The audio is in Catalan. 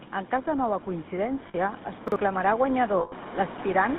En cas de nova coincidència, es proclamarà guanyador l'aspirant